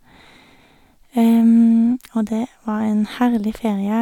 Og det var en herlig ferie.